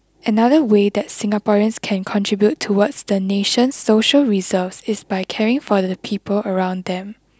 another way that Singaporeans can contribute towards the nation's social reserves is by caring for the people around them